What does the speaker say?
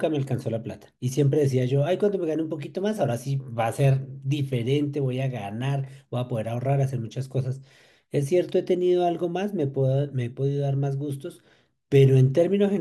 me alcanzó la plata. Y siempre decía yo, ay, cuando me gane un poquito más, ahora sí va a ser diferente, voy a ganar, voy a poder ahorrar, hacer muchas cosas. Es cierto, he tenido algo más, me puedo, me he podido dar más gustos, pero en términos